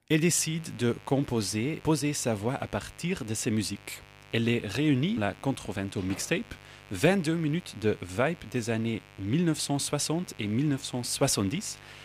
Elle décide de composer poser sa voix à partir de ses musiques. Elle est réunie la Controvento Mixtape, 22 minutes de vibe des années 1960 et 1970,